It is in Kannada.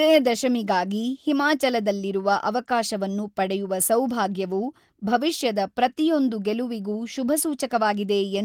ದಶಮಿಗಾಗಿ ಹಿಮಾಚಲದಲ್ಲಿರುವ ಅವಕಾಶವನ್ನು ಪಡೆಯುವ ಸೌಭಾಗ್ಯವು ಭವಿಷ್ಯದ ಪ್ರತಿಯೊಂದು ಗೆಲುವಿಗೂ ಶುಭಸೂಚಕವಾಗಿದೆ